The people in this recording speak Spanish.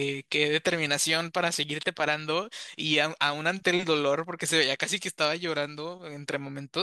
qué, qué determinación para seguirte parando y a aún ante el dolor, porque se veía casi que estaba llorando entre momentos,